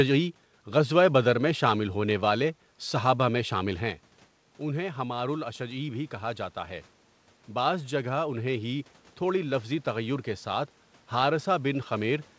غزوہ بدر میں شامل ہونے والے صحابہ میں شامل ہیں انہیں حمار الاشجعی بھی کہا جاتا ہے بعض جگہ انہیں ہی تھوڑی لفظی تغیر کے ساتھ حارثہ بن خمیر